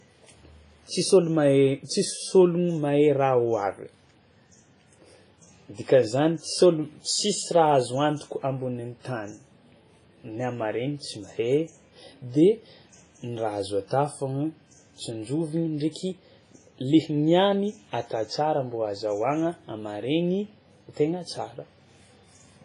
Tsisy ôlo mahay tsisy ôlogno mahay raha ho aviny, dikan'izany tsy ôl- tsisy raha azo antoko ambonin'ny tany, ny amarainy tsy mahay de ny raha azo ata foagna tsinjoviny ndraiky lehy niany ata tsara mbô azahoagna amaraigny tegna tsara.